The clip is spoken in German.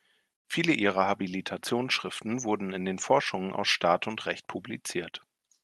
Viele ihrer Habilitationsschriften wurden in den "Forschungen aus Staat und Recht" publiziert.